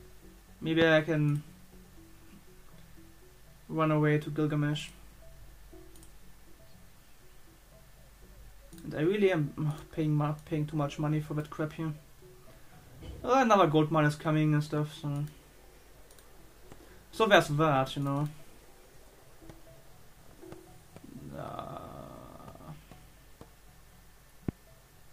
Maybe I can run away to Gilgamesh. And I really am paying paying too much money for that crap here. Well, oh, another gold mine is coming and stuff, so... So that's that, you know.